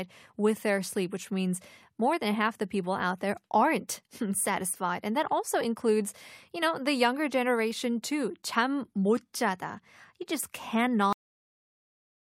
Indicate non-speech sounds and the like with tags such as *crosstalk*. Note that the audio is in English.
with their sleep, which means more than half the people out there aren't *laughs* satisfied. And that also includes, you know, the younger generation too. 잠못 자다. You just cannot